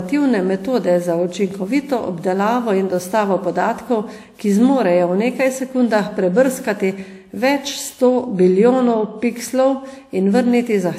inovativne metode za učinkovito obdelavo in dostavo podatkov, ki zmorejo v nekaj sekundah prebrskati več sto bilijonov pikslov in vrniti